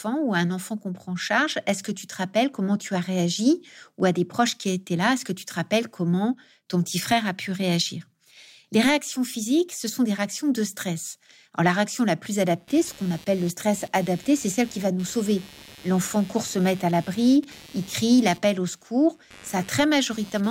ou à un enfant qu'on prend en charge, est-ce que tu te rappelles comment tu as réagi ou à des proches qui étaient là, est-ce que tu te rappelles comment ton petit frère a pu réagir les réactions physiques, ce sont des réactions de stress. Alors la réaction la plus adaptée, ce qu'on appelle le stress adapté, c'est celle qui va nous sauver. L'enfant court se mettre à l'abri, il crie, il appelle au secours. Ça, très majoritairement,